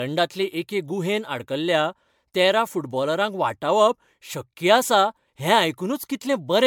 थायलँडांतले एके गुहेंत आडकल्ल्या तेरा फुटबॉलरांक वाटावप शक्य आसा हें आयकूनच कितलें बरें